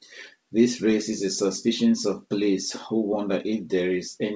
This raises the suspicions of police, who wonder if there is any